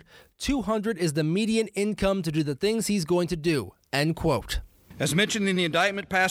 200 is the median income to do the things he's going to do, end quote. As mentioned in the indictment, Pastor